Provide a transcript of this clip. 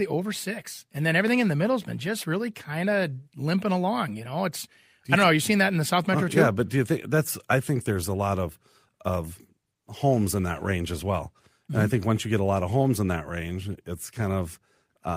the over six. And then everything in the middle's been just really kind of limping along. You know, it's, do I don't know, you seen that in the South Metro uh, too? Yeah, but do you think that's, I think there's a lot of, of homes in that range as well. And I think once you get a lot of homes in that range, it's kind of